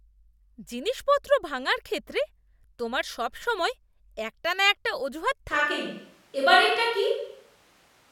জিনিসপত্র ভাঙার ক্ষেত্রে তোমার সবসময় একটা না একটা অজুহাত থাকেই। এবারেরটা কী?